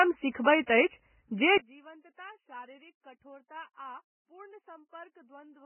सिखबैत अछि जे जीवंतता, शारीरिक कठोरता, आ पूर्ण सम्पर्क द्वन्द्वपर